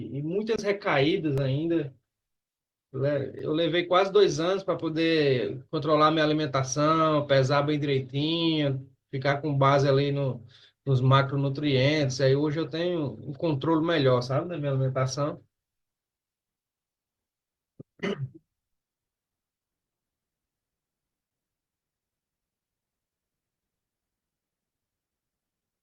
e muitas recaídas ainda. Le- Eu levei quase dois anos para poder controlar minha alimentação, pesar bem direitinho, ficar com base ali no, nos macronutrientes. Aí hoje eu tenho um controle melhor, sabe, da minha alimentação.